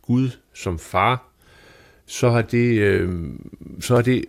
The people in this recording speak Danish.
Gud som far, så har det, øh, så har det